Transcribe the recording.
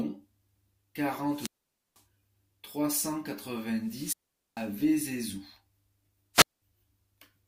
Plom, quarante-trois, trois cent quatre-vingt-dix Vézézoux